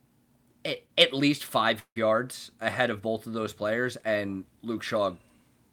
at, at least five yards ahead of both of those players, and Luke Shaw